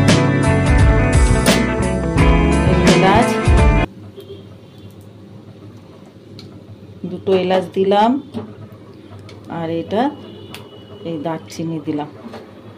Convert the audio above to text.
এলাচ দিলাম আর এটা এই দারচিনি দিলাম